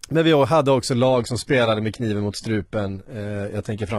men vi hade också lag som spelade med kniven mot strupen. Eh, jag tänker